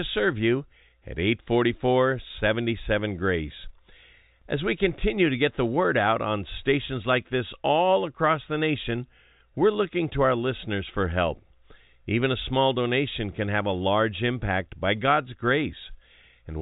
serve you at 844 77 Grace. As we continue to get the word out on stations like this all across the nation, we're looking to our listeners for help. Even a small donation can have a large impact by God's grace, and